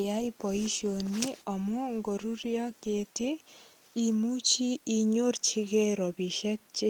ngeyai boisioni ngamun ngoruruo keti imuchi inyorchige ropisiek che